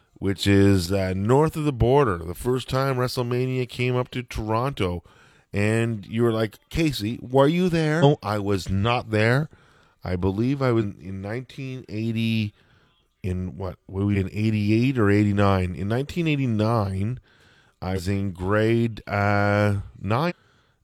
which is uh, north of the border. The first time WrestleMania came up to Toronto. And you were like, Casey, were you there? No, I was not there. I believe I was in 1980. In what would we in 88 or 89? In 1989, I in grade uh, nine